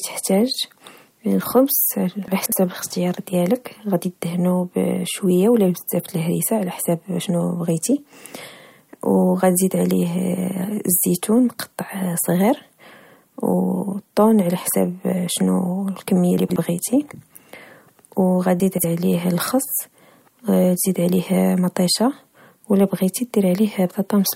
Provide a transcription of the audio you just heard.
تحتاج: 1. الخبز، على حساب الإختيار ديالك ، غدي دهنو بشوية ولا بزاف الهريسة، على حساب أشنو بغيتي، أو غدي تزيد عليه الزتون مقطع صغير، أو الطون على حساب شنو الكمية لي بغيتي، أو غدي تزيد عليه الخص، تزيد عليه مطيشة، ولا بغيتي دير عليه البطاطا